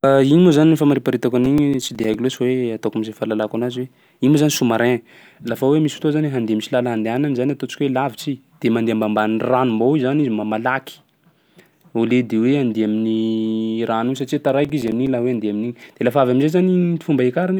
Igny moa zany, fomba famariparitako an'igny tsy de haiko loatsy hoe ataoko am'zay fahalalako anazy hoe igny moa zany sous-marin. Lafa hoe misy fotoa zany handeha misy làla handehanany zany ataontsika hoe lavitsy de mandeha ambanimbany rano mbao zany izy mba malaky au lieu de hoe andeha amin'ny rano iny satsia taraiky izy amin'iny laha hoe andeha amin'igny. Lafa avy am'zay zany gny fomba iakarany